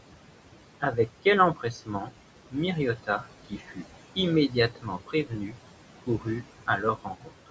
Avec quel empressement, Miriota, qui fut immédiatement prévenue, courut à leur rencontre.